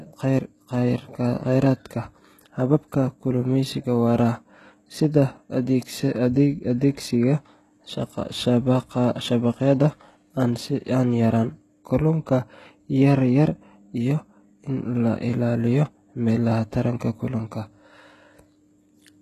kheyraadka. Hababka kalluumeysiga waara sida adeegsiga shabaqyada aan yarayn kalluunka yaryar iyo in la ilaaliyo meelaha taranka kalluunka,